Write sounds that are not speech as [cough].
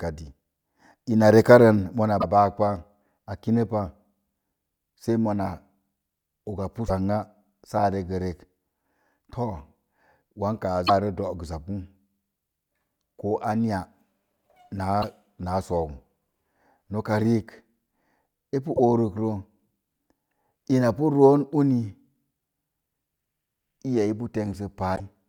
kadi ina rekarən mona baák pa a kəno pa sei mona oga pu zangə sáá regə rek to wank a zaaa do'gə sa pu ko anya náá [noise] na soou no'ku riik e pu oorik rə ina pu ro'on uni iya i pii tengsə pa